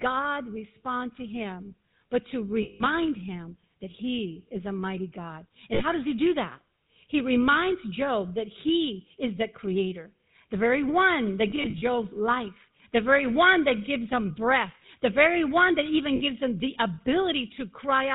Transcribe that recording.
God respond to him, but to remind him that he is a mighty God. And how does he do that? He reminds Job that he is the creator, the very one that gives Job life, the very one that gives him breath, the very one that even gives him the ability to cry